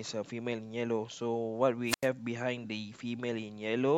is a female in yellow so what we have behind the female in yellow